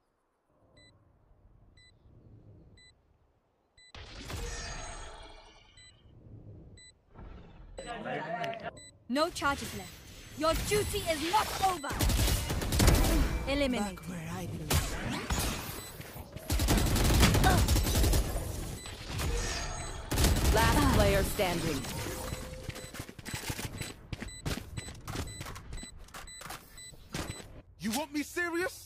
No charges left. Your duty is not over. Eliminate. player standing. You want me serious?